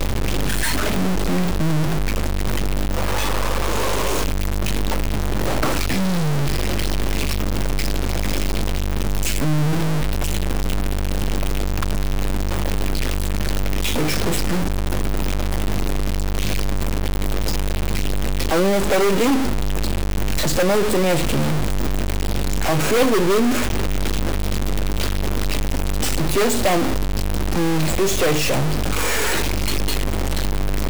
Очень вкусная. Они на второй день становятся мягкими. А в первый день тесто хрустящая.